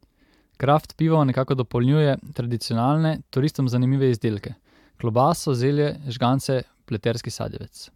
Kraft pivo nekako dopolnjuje tradicionalne, turistom zanimive izdelke, klobaso, zelje, žgance, pleterski sadjevec...